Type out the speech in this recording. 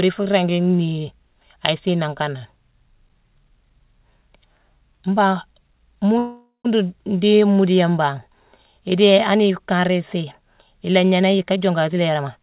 ifuu ringi nii yi a sii nangh kanane. Mangh, muundu ndhii muudiyé mbangh. Idéé ani ikanré isii, ila gnééné yi ka jongu a jiiléréma